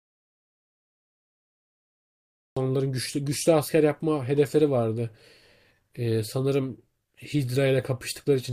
Ozanların güçlü, güçlü asker yapma hedefleri vardı. Ee, sanırım Hydra ile kapıştıkları için